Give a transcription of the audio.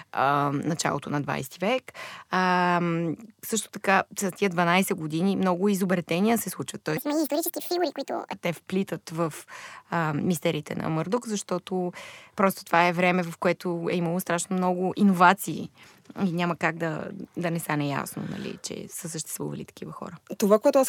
а, началото на 20 век. А, също така, с тия 12 години много изобретения се случват, т.е. има и исторически фигури, които те вплитат в а, мистериите на Мърдук, защото просто това е време, в което е имало страшно много иновации и няма как да, да не стане ясно, нали, че са съществували такива хора. Това, което аз